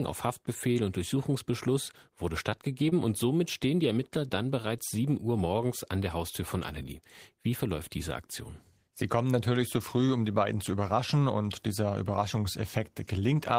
auf Haftbefehl und Durchsuchungsbeschluss wurde stattgegeben und somit stehen die Ermittler dann bereits 7 Uhr morgens an der Haustür von Annelie. Wie verläuft diese Aktion? Sie kommen natürlich so früh, um die beiden zu überraschen und dieser Überraschungseffekt gelingt